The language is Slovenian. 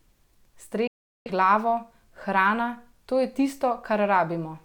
Streha glavo, hrana, to je tisto, kar rabimo ...